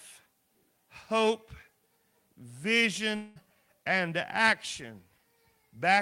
hope, vision, and action back